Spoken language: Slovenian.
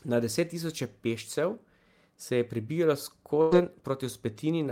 Na deset tisoče pešcev se je prebijalo skozenj proti vzpetini na